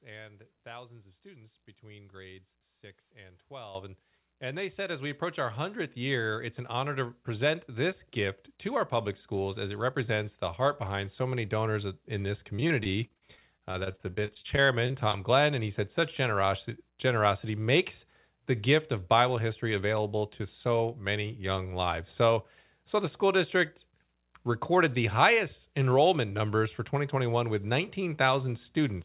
and thousands of students between grades 6 and 12. And, and they said, as we approach our 100th year, it's an honor to present this gift to our public schools as it represents the heart behind so many donors in this community. Uh, that's the BITS chairman, Tom Glenn. And he said, such generosity, generosity makes the gift of Bible history available to so many young lives. So, so the school district recorded the highest enrollment numbers for 2021 with 19,000 students